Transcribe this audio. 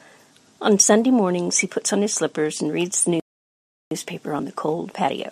On Sunday mornings, he puts on his slippers and reads the newspaper on the cold patio.